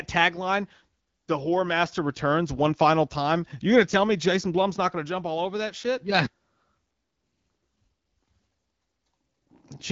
tagline the horror master returns one final time. You're gonna tell me Jason Blum's not gonna jump all over that shit? Yeah. She